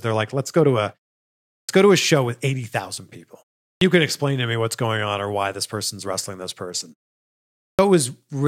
they're like, let's go to a go to a show with 80,000 people. you can explain to me what's going on or why this person's wrestling this person. So it was